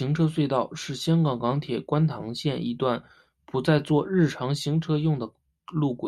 行车隧道是香港港铁观塘线一段不再作日常行车用的路轨